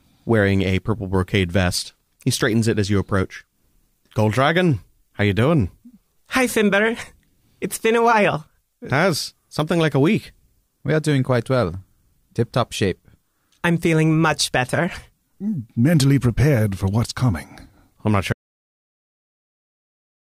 wearing a purple brocade vest. He straightens it as you approach. Gold Dragon, how you doing? Hi, Fimber. It's been a while. It has. Something like a week. We are doing quite well. Tip top shape. I'm feeling much better. Mm, mentally prepared for what's coming. I'm not sure